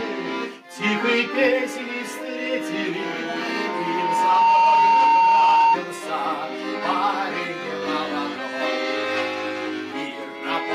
тихой песней тобой направился парень молодой. И